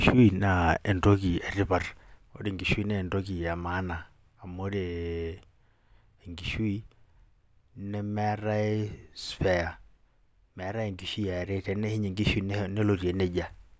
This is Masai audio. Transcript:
enkishui naa entoki etipat ore enkishui nee entoki e maana amu ore ee enkishui nemeetae spare meetae enkishui eare, tenee ninye enkishui nelotie nejia.